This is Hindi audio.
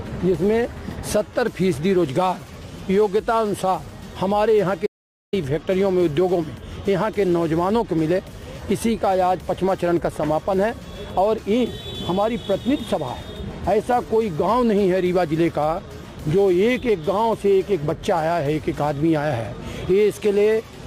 जिसमें सत्तर फीसदी रोजगार योग्यता अनुसार हमारे यहाँ के फैक्ट्रियों में उद्योगों में यहाँ के नौजवानों को मिले इसी का आज पचवा चरण का समापन है और ये हमारी प्रतिनिधि सभा है ऐसा कोई गांव नहीं है रीवा जिले का जो एक एक गांव से एक एक बच्चा आया है एक एक आदमी आया है ये इसके लिए